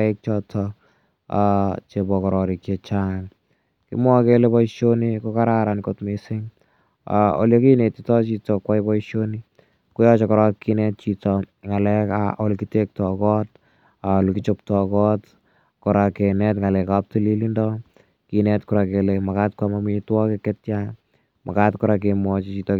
chotok chepo kororik che chang'. Kimwae kele poishoni ko kararan kot missing'. Ole kinetitai chito koyai poishoni koyache korok kinet chito ng'alekap ole kitektai kot, ole kichotopli kor, kora kinet ng'alek ap tililindo, kinet kora kole ma makat koam amitwogik che tia, makat kora kemwachi chito